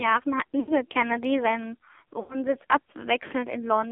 Jahren hat Nigel Kennedy seinen Wohnsitz abwechselnd in London,